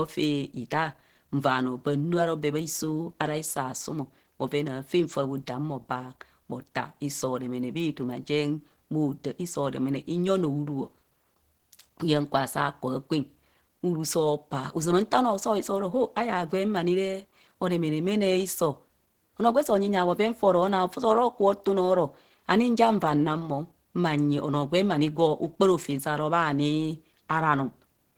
faa hitaa nvaa anoo bhin nu aro bee bhaiso ara hiso asuum o bhoven aafen faa odom bhoba bhota hiso remene bhaetoma jem bhoda iso remene nyi onoo uruu huyeng kwa saa ku akwen uruu soo paa ozama nto noo soo ho ayaa gwen ani re aremene mene hiso onoo gwe so nyenyea bhoven foo ro nau soo ro ku bho tun aro ani ja vaa nang bhong ma nyi onoo gwem oni gwo kpa rofem saa ro bhaani ara anum